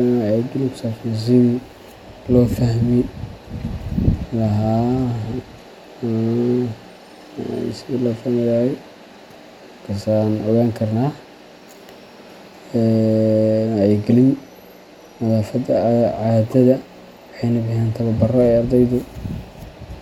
wacyigelin ku saabsan sidii loo fahmi lahaa muhiimada nadaafadda caadada, waxayna bixiyaan tababbarro ay ardaydu